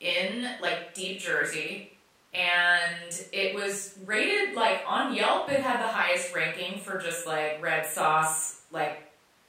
in like deep Jersey. And it was rated like on Yelp, it had the highest ranking for just like red sauce, like